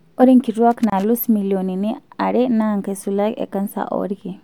Ore nkituak naalus milionini are naa nkaisulak e kansa oolki.